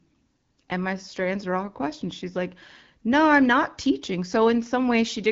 and my sister answered all her questions. She's like, no, I'm not teaching. So in some way, she did